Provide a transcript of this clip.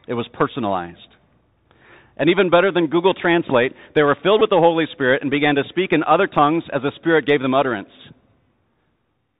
It was personalized. And even better than Google Translate, they were filled with the Holy Spirit and began to speak in other tongues as the Spirit gave them utterance.